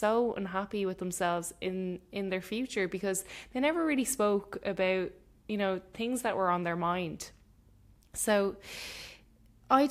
so unhappy with themselves in in their future because they never really spoke about you know things that were on their mind so I